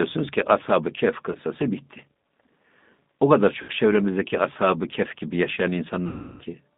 ki ashab-ı kef kıssası bitti. O kadar çok çevremizdeki ashab-ı kef gibi yaşayan insanlar ki.